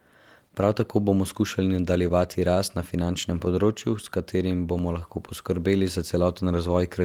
Prav tako bomo skušali nadaljevati rast na finančnem področju, s katerim bomo lahko poskrbeli za celoten razvoj